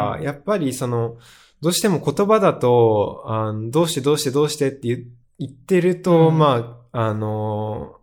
やっぱりその、どうしても言葉だと、あのどうしてどうしてどうしてって言って、言ってると、うん、まあ、あの、